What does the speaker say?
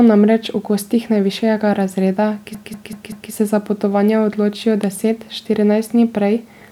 namreč o gostih najvišjega razreda, ki se za potovanja odločijo deset, štirinajst dni prej,